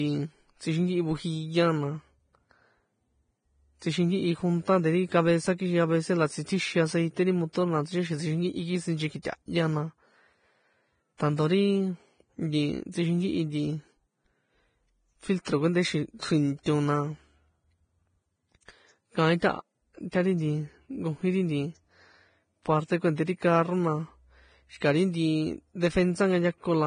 Nti tsꞌixinkihi bujilla na, tsꞌixinkihi junta de ri cabeza, kixin avece la tsitjixin aceite ri motor na, ticháxi̱n tsixinkihi kixin sinchekji̱tahya, na tanto ri nti tsixinkihi nti filtro kuènṭe xi̱ xri̱nto na kaín, ta, ta ri nti nkojín ri nti parte kuènṭé ti carro, na xi̱ka̱ ri nti defensa nkayakon la